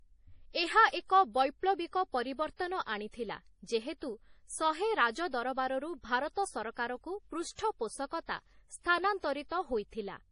ଏହା ଏକ ବୈପ୍ଳବିକ ପରିବର୍ତ୍ତନ ଆଣିଥିଲା ଯେହେତୁ, ଶହେ ରାଜଦରବାରରୁ ଭାରତ ସରକାରକୁ ପୃଷ୍ଠପୋଷକତା ସ୍ଥାନାନ୍ତରିତ ହୋଇଥିଲା